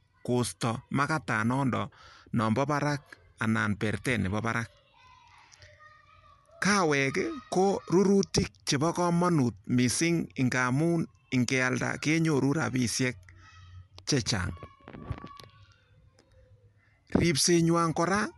koisto makatet nondok anan pertet nebo barak, Kawek ko rurutik chebo komonut mising ngamun ngealda kenyoru rabishek chechang.